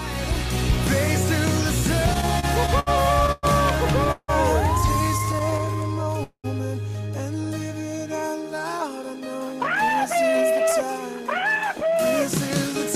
Taste every moment and live it out loud. I know the time.